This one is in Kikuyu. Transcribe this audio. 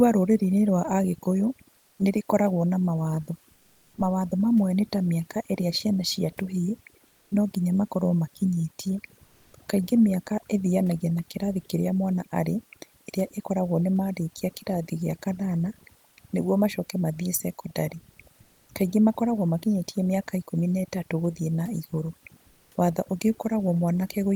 rũrĩrĩ-inĩ rwa agĩkũyũ nĩ rĩkoragwo na mawatho. Mawatho mamwe nĩ ta mĩaka ĩrĩa ciana cia tũhĩĩ no nginya makorwo makinyĩtie. Kaingĩ mĩaka ĩthianagia na kĩrathi kĩrĩa mwana arĩ, ĩrĩa ĩkoragwo nĩ marĩkia kĩrathi gĩa kanana, nĩguo macoke mathiĩ cekondari. Kaingĩ makoragwo makinyĩtie mĩaka ikũmi netatũ gũthiĩ na igũrũ. Watho ũngĩ ũkoragwo mwanake